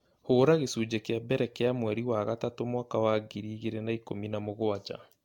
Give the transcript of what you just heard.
hũra gĩcunjĩ kĩa mbere kĩa mweri wa gatatũ, mwaka wa ngiri igĩrĩ na ikũmi na mũgwanja